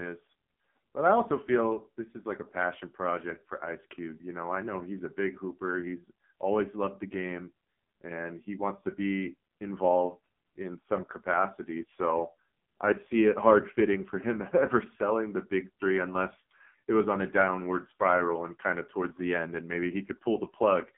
is. But I also feel this is like a passion project for Ice Cube. You know, I know he's a big hooper. He's always loved the game and he wants to be involved in some capacity. So I'd see it hard fitting for him ever selling the big three unless it was on a downward spiral and kind of towards the end, and maybe he could pull the plug